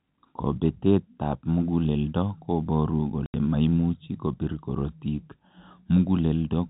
kobetet ab muguleldo koboru kole moimuchi kobir korotik muguleldo